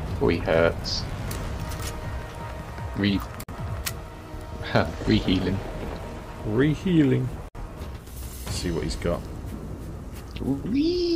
Rehealing. Rehealing. see what he's got.